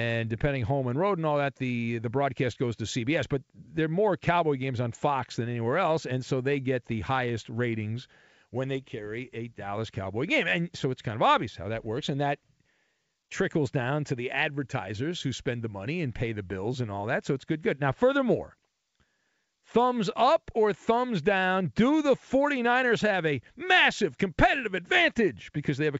and depending home and road and all that, the the broadcast goes to CBS. But there are more Cowboy games on Fox than anywhere else, and so they get the highest ratings when they carry a Dallas Cowboy game. And so it's kind of obvious how that works. And that trickles down to the advertisers who spend the money and pay the bills and all that. So it's good, good. Now, furthermore, thumbs up or thumbs down, do the 49ers have a massive competitive advantage because they have a